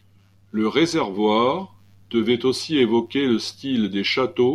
Le réservoir devait aussi évoquer le style des châteaux